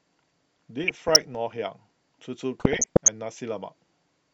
Deep Fried Ngoh Hiang Tutu Kueh and Nasi Lemak